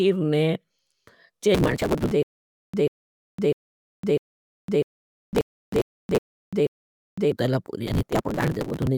फिरने, चेज मानशा बदु भुनतला पुर्या निति, आपनो जान जे, बदु नहीं